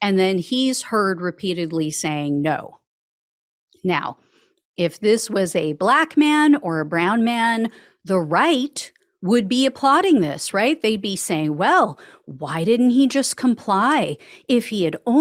And then he's heard repeatedly saying no. Now, if this was a black man or a brown man, the right would be applauding this, right? They'd be saying, well, why didn't he just comply? If he had